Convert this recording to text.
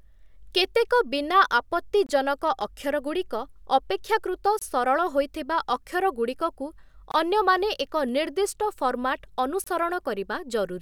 କେତେକ ବିନା ଆପତ୍ତିଜନକ ଅକ୍ଷରଗୁଡ଼ିକ, ଅପେକ୍ଷାକୃତ ସରଳ ହୋଇଥିବା ଅକ୍ଷରଗୁଡ଼ିକକୁ ଅନ୍ୟମାନେ ଏକ ନିର୍ଦ୍ଦିଷ୍ଟ ଫର୍ମାଟ୍ ଅନୁସରଣ କରିବା ଜରୁରୀ